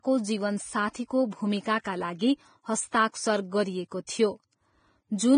जीवन साथीको भूमिकाका लागि हस्ताक्षर गरिएको थियो, जुन